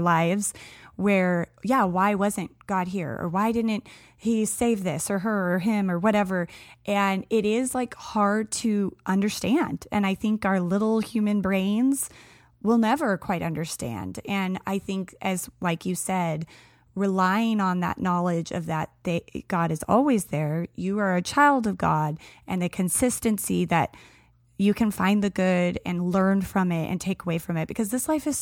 lives where, yeah, why wasn't God here? Or why didn't he save this or her or him or whatever? And it is like hard to understand. And I think our little human brains will never quite understand. And I think, as like you said, relying on that knowledge of that they, God is always there. You are a child of God and the consistency that you can find the good and learn from it and take away from it because this life is